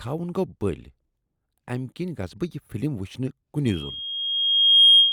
تھاون گوٚو بٔلۍ، امہ کنۍ گژھٕ بہٕ یہ فلم وٕچھنہ کنے زوٚن۔